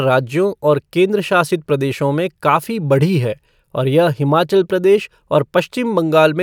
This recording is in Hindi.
राज्यों और केंद्र शासित प्रदेशों में काफी बढ़ी है और यह हिमाचल प्रदेशऔर पश्चिम बंगाल में